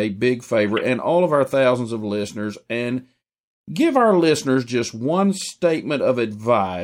a big favor and all of our thousands of listeners, and give our listeners just one statement of advice